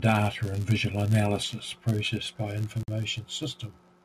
data and visual analysis processed by information system.